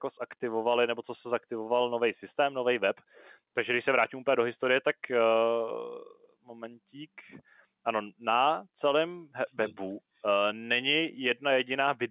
zaktivovali, nebo co se zaktivoval nový systém, nový web. Takže když se vrátím úplně do historie, tak uh, momentík, ano, na celém mhm. webu eh, není jedna jediná